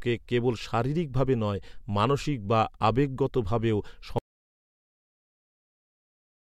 কেবল শারীরিক ভাবে নয়, মানসিক বা আবেগগত ভাবেও